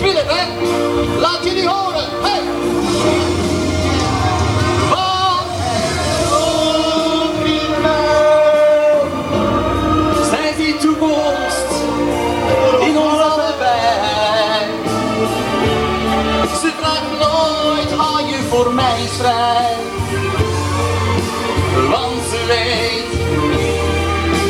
wil het hè. Laat jullie horen. voor mij strijdt. Want ze weet